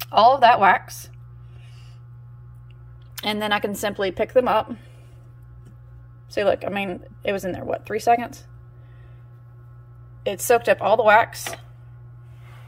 all of that wax. And then I can simply pick them up. See, look, I mean, it was in there, what, three seconds? It soaked up all the wax.